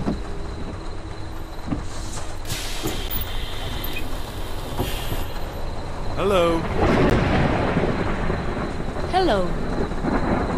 Hello. Hello.